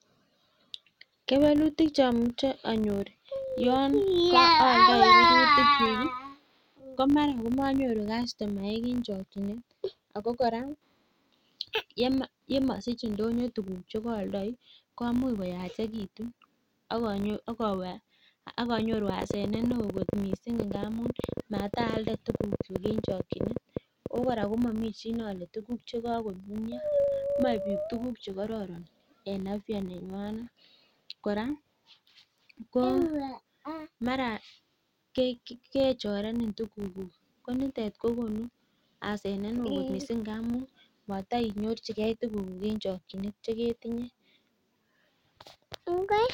kewelutik chonyoche anyoor yoon ioldoi rurutik kyuuk iih ko mara komonyoru kastomaek en chokyinet, ago kora yemasich indonyo tuguuk chegoldoi komuch koyachegitun ak anyoru asenet neo kot mising ngamuun maatlda tuguk chugichen, ooh kora komomii chi neole tuguk chegakonunyo moe biik tuguk chegoron en afya nenywanet, kora komara kechorenin tuguk guuk konitet kogonu asenet neoo kot mising ngamuun motoinyorchigee tuguk guuk en chokyinet chegetinye.